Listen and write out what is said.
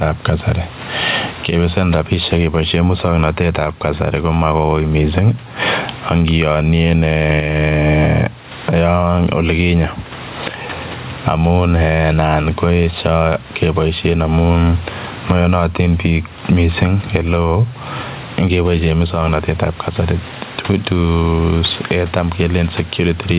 kasari. kebesen rabishek keboishe musognotetab kasari, komaui anyun mising, ngiyonie olekinye amun nan koeshoi keboishe amun mayonati biik mising eng ele oo.ngeboishe musognotetab kasai, tam kelen securty reasons